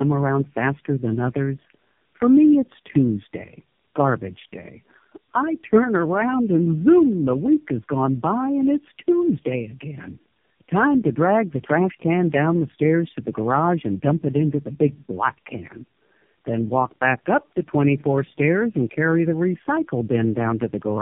come around faster than others? For me, it's Tuesday, garbage day. I turn around and zoom, the week has gone by and it's Tuesday again. Time to drag the trash can down the stairs to the garage and dump it into the big black can. Then walk back up the 24 stairs and carry the recycle bin down to the